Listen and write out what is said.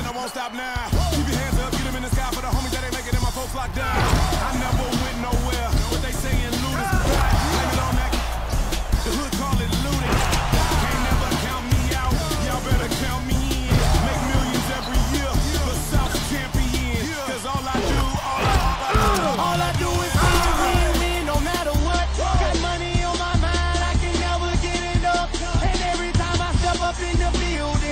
and I won't stop now. Keep your hands up, get them in the sky for the homies that ain't making it in my folks locked down. I never